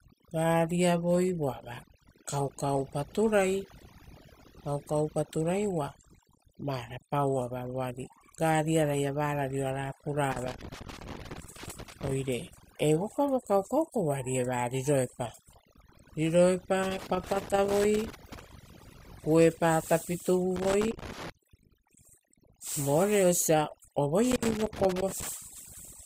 Gariavoi, voava kaukau paturai, kaukau paturai uva vara pauava voari gariaraia varari oara purava. Oire evo kovo kaukau kovo ari eva riroepa, riroepa papatavoi kuepa tapi tuvuvoi, vore osia ovoiei vokovo.